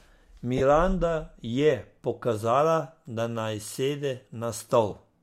Miranda je pokazala, da naj sede na stol.